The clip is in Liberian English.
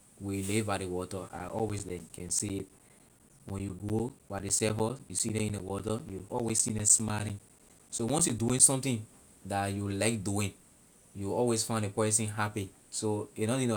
you will live by ley water I always like you can say ley when you go by ley surfer you see them in ley water you will always see them smiling so once you doing something that you like doing you will always find ley person happy so ley na need to